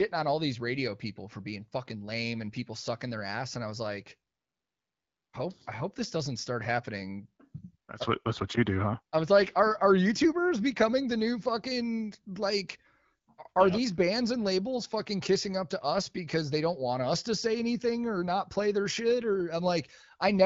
on all these radio people for being fucking lame and people sucking their ass and I was like, hope I hope this doesn't start happening that's what that's what you do, huh? I was like, are are YouTubers becoming the new fucking like are yep. these bands and labels fucking kissing up to us because they don't want us to say anything or not play their shit? Or I'm like, I never